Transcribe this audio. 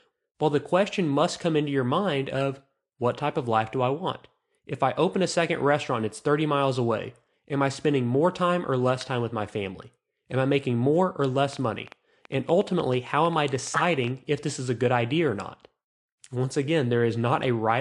Well, the question must come into your mind of what type of life do I want? If I open a second restaurant, it's 30 miles away. Am I spending more time or less time with my family? Am I making more or less money? And ultimately, how am I deciding if this is a good idea or not? Once again, there is not a right